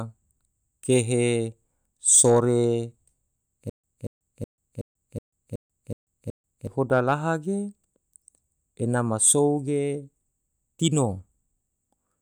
kehe. sore ena hoda laha ge ena masou ge tino